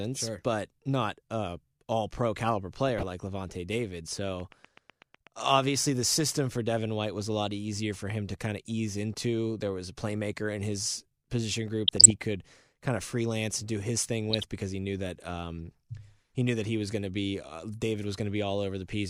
sure. but not a all pro caliber player like Lavonte David. So obviously the system for Devin White was a lot easier for him to kind of ease into. There was a playmaker in his position group that he could kind of freelance and do his thing with because he knew that um, he knew that he was going to be uh, David was going to be all over the p's